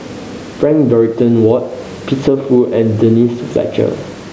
Frank Dorrington Ward Peter Fu and Denise Fletcher